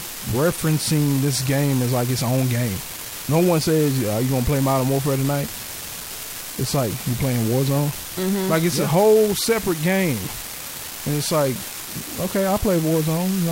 referencing this game as like its own game. No one says, Are you gonna play Modern Warfare tonight? It's like you playing Warzone. Mm-hmm. Like it's yeah. a whole separate game. And it's like, okay, I play Warzone. And